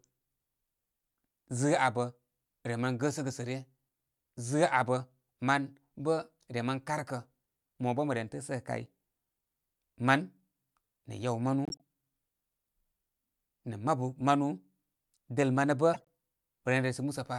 Zə'ə' a abə re m ren gəsəgə sə' ryə. Zāā a abə' mah bə' remren karkə'. Mo bə məren təəgə kay, man, nə' yaw manu nə' mabu manu. dəl manə bə' ren resəgə musə pa.